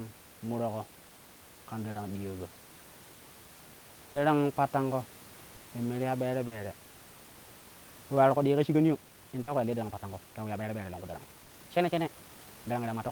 muroko kan daran ɗiyaako. Darang pattanko memme te ya ɓere ɓere ule ular ƙoɗɗi ye ke shiga niya in teuko ye lee darang pattanko ken yiu ya ɓere ɓere ka longku darangi. Shene shen darangi ta matto kuuro